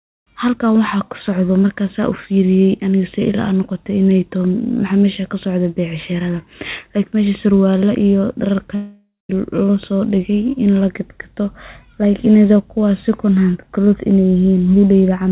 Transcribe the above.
Halkan waxaa kasocdho markan sa ufiriye aniga siday la noqote in ay toho, waxaa mesha kasocdo becshara, like mesha surwala iyo darar kale losodigey in lagatoh like inayeza kuwa second hand clothe in ay yihin